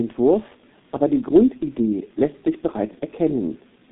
Entwurf, aber die Grundidee lässt sich bereits erkennen.